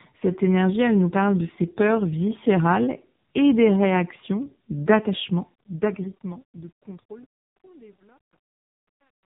Cette énergie, elle nous parle de ces peurs viscérales et des réactions d'attachement, d'agrippement, de contrôle qu'on développe pour faire